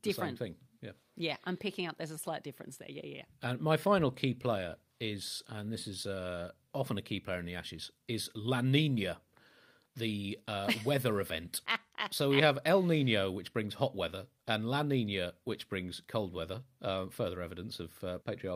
different the same thing. Yeah, yeah, I'm picking up. There's a slight difference there. Yeah, yeah. And my final key player is, and this is uh, often a key player in the Ashes, is La Nina the uh, weather event. So we have El Nino, which brings hot weather, and La Nina, which brings cold weather. Uh, further evidence of uh, patriarchal